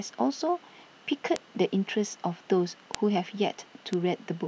also piqued the interest of those who have yet to read the